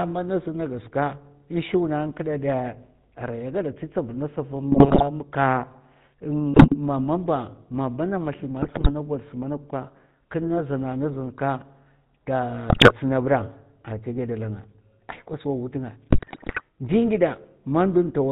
mana sna gas ka nshwèn an kda dè arai a gada tsi tsavul nasa vama mka, mamaba ma mana mathi mas mana gwad manok ka, kin na zana zan ka ta ka tsna bɓa a tè gidè la'nga kwas wa wud nga, ndi ngidè, man ndun